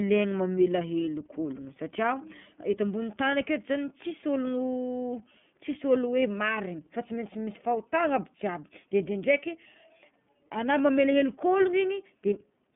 ilaigny mamela heloko ologno, satria eto ambonin'ny aketo zany tsisy ologno tsisy ologno hoe marina fa tsy maintsy misy fahotana aby jiaby, de ndraindraiky anao mamela helok'ologno igny de